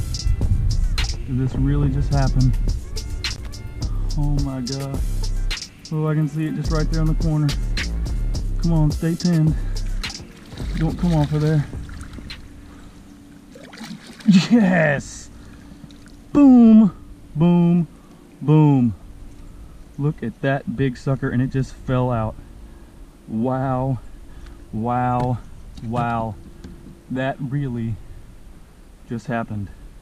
Did this really just happen? Oh my god. Oh, I can see it just right there in the corner. Come on, stay pinned. Don't come off of there. Yes! Boom, boom, boom. Look at that big sucker and it just fell out. Wow, wow, wow. That really just happened.